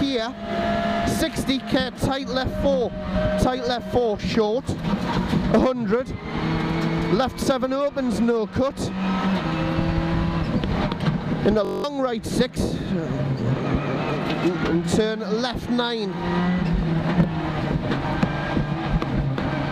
here 60 care tight left 4 tight left 4 short 100 Left seven opens, no cut. In the long right six. And turn left nine.